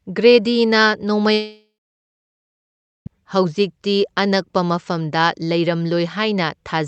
ꯒ꯭ꯔꯦꯗꯤꯅ ꯅꯣꯡꯃꯩꯩ ꯍꯧꯖꯤꯛꯇꯤ ꯑꯅꯛꯄ ꯃꯐꯝꯗ ꯂꯩꯔꯝꯂꯣꯢ ꯍꯥꯢꯅ